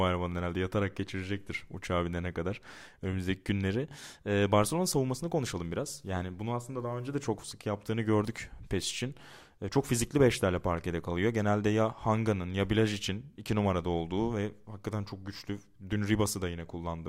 Muharrem'in herhalde. Yatarak geçirecektir uçağa binene kadar önümüzdeki günleri. Ee, Barcelona savunmasını konuşalım biraz. Yani bunu aslında daha önce de çok sık yaptığını gördük PES için. Ee, çok fizikli beşlerle parkede kalıyor. Genelde ya Hanga'nın ya Bilaj için iki numarada olduğu ve hakikaten çok güçlü. Dün Ribas'ı da yine kullandı